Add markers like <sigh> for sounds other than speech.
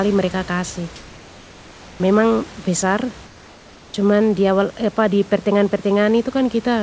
mereka kasih, memang besar, cuman di awal di <hesitation> di pertengahan pertengahan itu kita,